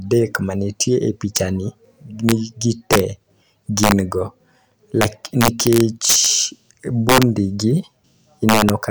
adek manitie e pichani gi tee gin go. Nikech bund igi ineno